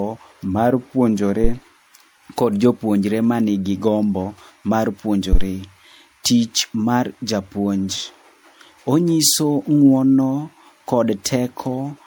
mar puonjore kod jopuonjre man gi gombo mar puonjore. Tich mar japuonj. Onyiso ng'uono kod teko